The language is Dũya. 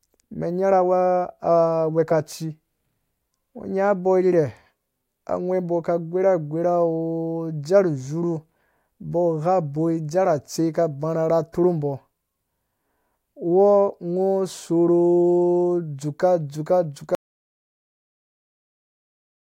mɛn nya ahwɛkaci ngɔ nya abɔ irhirhe agwembo ka igorha agwerha oooo ajar uzuru abɔ, gha boi aarh atsei ka barha rha atorhambɔ uwɔ ngɔ sorh ooo dzuka, dzuka, dzuka,